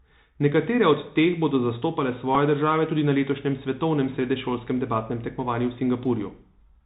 Nekatere od teh bodo zastopale svoje države tudi na letošnjem svetovnem srednješolskem debatnem tekmovanju v Singapurju.